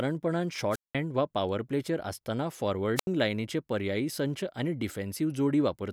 सादारणपणान शॉर्टहॅंड वा पावर प्लेचेर आसतना फॉरवर्डिंग लायनीचे पर्यायी संच आनी डिफेन्सिव्ह जोडी वापरतात.